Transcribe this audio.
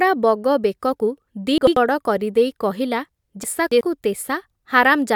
ବଗ ବେକକୁ ଦି’ଗଡ଼ କରିଦେଇ କହିଲା, ଯେସାକୁ ତେସା ହାରାମ୍‌ଜାଦାକୁ